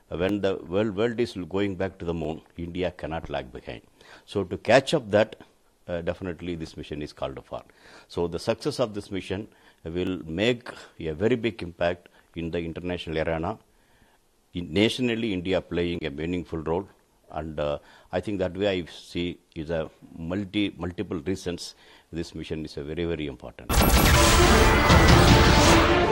when the world, world is going back to the moon, India cannot lag behind. So, to catch up that, uh, definitely this mission is called for. So, the success of this mission will make a very big impact in the international arena in nationally India playing a meaningful role. And uh, I think that way I see is a multi multiple reasons this mission is a very very important.